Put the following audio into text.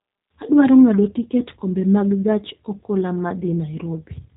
Adwaro ng'ado tiket Kombe mag gach okolomadhi nairobi